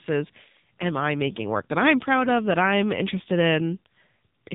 versus am I making work that I'm proud of that I'm interested in,